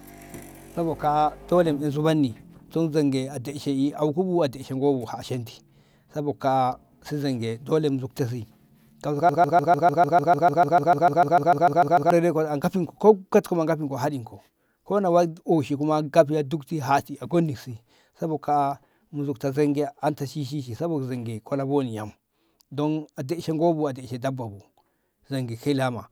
dan zonge a daishe auku bu a daishe ngo bu hashenti sabo ka'a si zonge dole mu zubte si kauso ka'a haɗinko ko na wak oshi kuma gabti dukti hati a gonnik ki si sobo ka'a mu zubto zonge anta shishi sabo zonge kolo boni yam dan a daishe ngo bu a daishe dabba bu zonge kilama